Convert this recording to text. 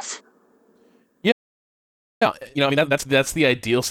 Yeah, you know, I mean that that's that's the ideal